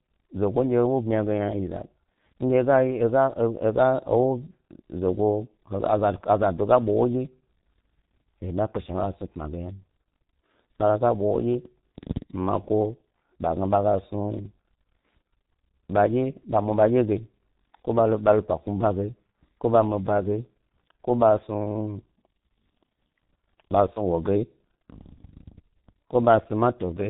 zogo ndye ewo bmyam ge yna, ndye he, ga he ga ewo zogo, a zado ga bwa wo dye hni dye ɓa kpe shna bag a snu pma geynam, bag a bwa wo dye mamako ga bas nu ba mwa badye ge, ba lo pa kne bage, ko ba miba ge ko snu woge